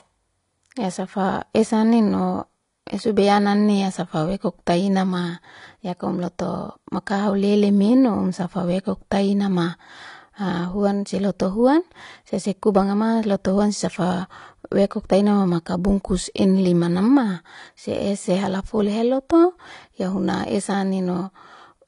ya safa esanino esu bianani ya safa wekoktayinama, ya kumloto makahulilimino umfala wektayinama haa huwan si loto huwan sese kubangama loto huwan safa wektayinama makabungkus inilimanama. Sese halafulihiloto ya huna esananino